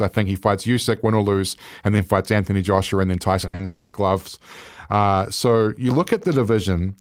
I think he fights Usyk, win or lose, and then fights Anthony Joshua, and then Tyson hangs gloves. Uh, so you look at the division,